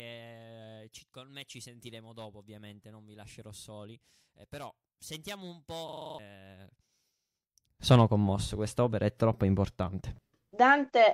eh, ci, con me ci sentiremo dopo, ovviamente, non vi lascerò soli. Eh, però sentiamo un po'. Eh, sono commosso, quest'opera è troppo importante. Dante